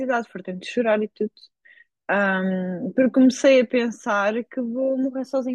curiosidade, portanto, de chorar e tudo. Hum, porque comecei a pensar que vou morrer sozinha